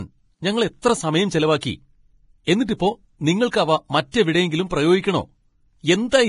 ഞങ്ങൾ എത്ര സമയം ചെലവാക്കി, എന്നിട്ടിപ്പോ നിങ്ങൾക്ക് അവ മറ്റെവിടെങ്കിലും പ്രയോഗിക്കണോ? എന്താ